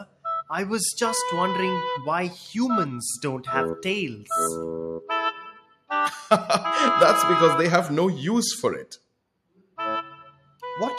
I was just wondering why humans don't have tails. That's because they have no use for it. What